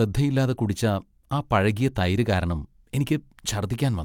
ശ്രദ്ധയില്ലാതെ കുടിച്ച ആ പഴകിയ തൈര് കാരണം എനിക്ക് ഛർദ്ദിക്കാൻ